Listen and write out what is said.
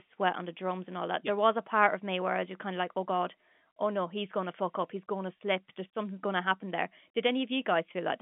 sweat on the drums and all that, there was a part of me where I was just kind of like, oh God, oh no, he's going to fuck up. He's going to slip. There's something's going to happen there. Did any of you guys feel like